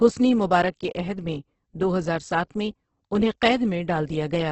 Hasani Mubarak کے عہد میں دو ہزار ساتھ میں انہیں قید میں ڈال دیا گیا